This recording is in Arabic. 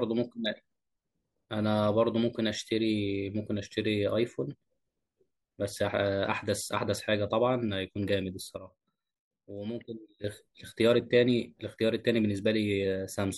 ممكن انا برضو ممكن اشتري ممكن اشتري ايفون بس أح- احدث احدث حاجه طبعا هيكون جامد الصراحه وممكن الاخ- الاختيار التاني الاختيار التاني بالنسبة لي آه، سامسونج